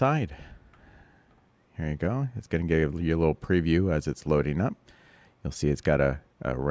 inside. Here you go. It's going to give you a little preview as it's loading up. You'll see it's got a, a